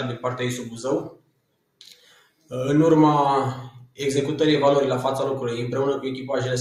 din partea ISU Buzău. În urma executării valorii la fața locului împreună cu echipajele